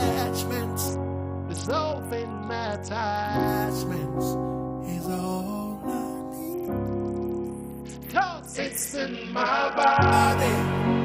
in my body,